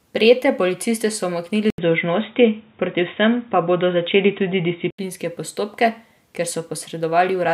Prijete policiste so umaknili z dolžnosti, proti vsem pa bodo začeli tudi disciplinske postopke, ker so posredovali